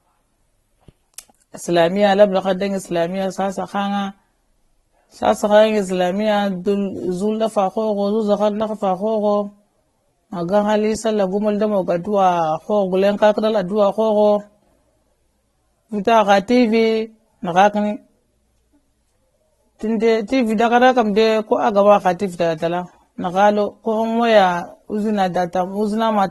islamiya lubula haŋ dan islamiya sa sa haŋa, sasa haŋ in islamiya ɗafa haha, zuza haŋ ɗafa hoho maga lə sallah go molo da mogo adu'a hoho ghlən kakuɗal adu'a hoho, vita haha tv nugha kuɗi, tv ɗakana kam də ko aga ma ha tv tala tala nugha lo ko am waya uzina dataŋ, uzama mataŋ